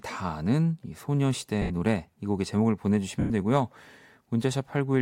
다 아는 이 소녀시대의 노래 이 곡의 제목을 보내주시면 되고요. 문자샵 8910